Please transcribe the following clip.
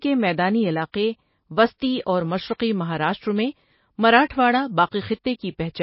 کے میدانی علاقے، وسطی اور مشرقی مہاراشٹر میں مراٹھواڑہ باقی خطے کی پہچان